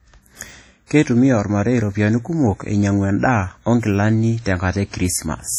Keitumia irmarei iropiyian kumok ainyiang'u endaa onkilani tenkata e kirisimas